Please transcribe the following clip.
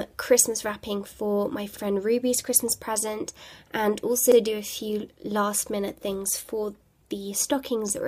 Christmas wrapping for my friend Ruby's Christmas present and also do a few last minute things for the stockings that